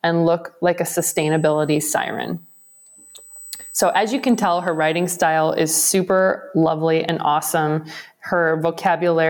and look like a sustainability siren. So, as you can tell, her writing style is super lovely and awesome. Her vocabulary